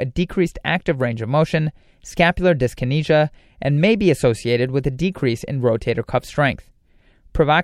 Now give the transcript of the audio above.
a decreased active range of motion, scapular dyskinesia, and may be associated with a decrease in rotator cuff strength. Provocative